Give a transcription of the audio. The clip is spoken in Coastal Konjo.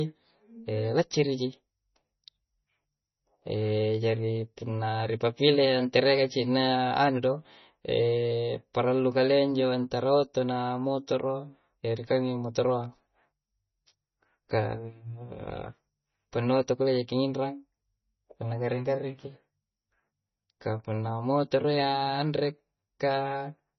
e lacciri ji. jari punna ri papile'a anterea gaci'na anu do, parallu kalea injo antara oto na motoro, e riekangngangi motoroa. Ka punna oto kulle jaki nginrang punna garring-garringki. Ka punna motoro iyya anreka,